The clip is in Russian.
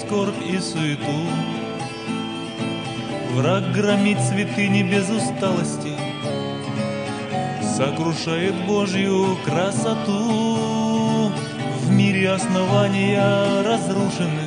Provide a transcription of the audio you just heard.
скорбь и суету? Враг громит цветы не без усталости, Сокрушает Божью красоту. В мире основания разрушены,